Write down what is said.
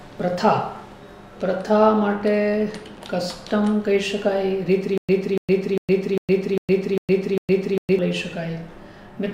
પ્રથા પ્રથા માટે કસ્ટમ કહી શકાય રીત લઈ શકાય